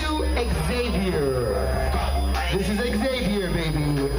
This is Xavier, baby.